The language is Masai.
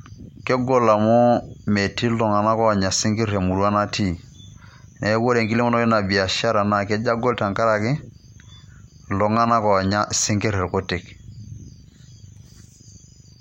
kegol amu meeti iltungana onya sikir emurua natii , niaku ore enkilepunoto ina biashara na kejo agol tenkaraki iltungana onyaa isinkir ilkuti.